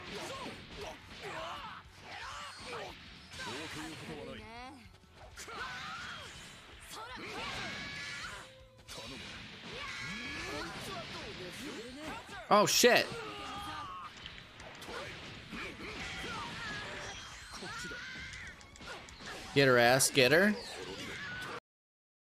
Oh shit. Get her ass, get her.